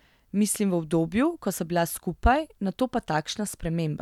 Mislim v obdobju, ko sva bila skupaj, nato pa takšna sprememba.